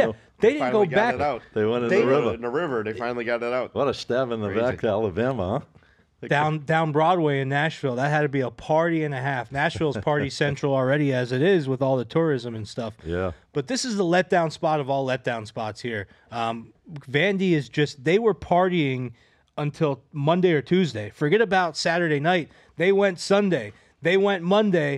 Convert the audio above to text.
Yeah, they, they didn't go back. out. They went in they the river. In the river, they finally got it out. What a stab in the Crazy. back to Alabama, huh? down down Broadway in Nashville, that had to be a party and a half. Nashville's party central already as it is with all the tourism and stuff. Yeah. But this is the letdown spot of all letdown spots here. Um, Vandy is just they were partying until Monday or Tuesday. Forget about Saturday night. They went Sunday. They went Monday.